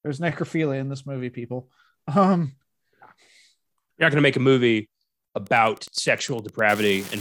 there's necrophilia in this movie, people. Um, You're not going to make a movie about sexual depravity and